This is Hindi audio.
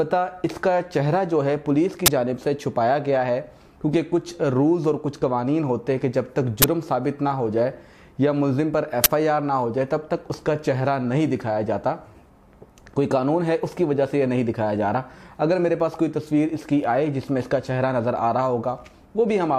अलबत् इसका चेहरा जो है पुलिस की जानब से छुपाया गया है क्योंकि कुछ रूल्स और कुछ कवानीन होते हैं कि जब तक जुर्म साबित ना हो जाए या मुलिम पर एफ़ आई आर ना हो जाए तब तक उसका चेहरा नहीं दिखाया जाता कोई कानून है उसकी वजह से यह नहीं दिखाया जा रहा अगर मेरे पास कोई तस्वीर इसकी आए जिसमें इसका चेहरा नज़र आ रहा होगा वो भी हम